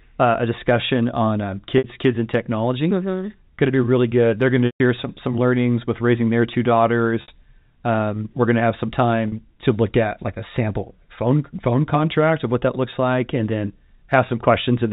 uh, a discussion on um, kids, kids and technology. Mm-hmm. Going to be really good. They're going to share some some learnings with raising their two daughters. Um, we're going to have some time to look at like a sample phone phone contract of what that looks like, and then have some questions in